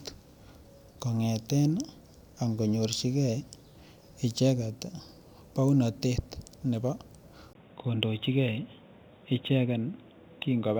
kong'eten angorchigei bounatet nebo kondochi ge ichegen kong'eten kingoba